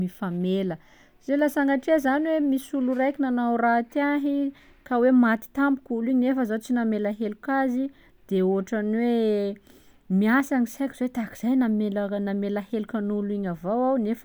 mifamela, zay laha sagnatria zany misy olo raiky nanao raty ahy kanefa maty tampoky igny olo igny kanefa zaho tsy namela heloka azy, de hôtrany hoe miasa gny saiko zay hoe tahak'izay zaho namelary- namela heloka an'igny olo igny avao nefa